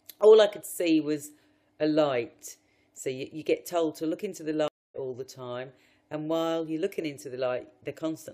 All I could see was a light. So you, you get told to look into the light all the time, and while you're looking into the light, they're constantly